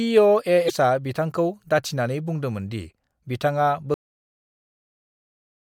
सी.अ.ए.एस.आ बिथांखौ दाथिनानै बुंदोंमोन दि बिथांआ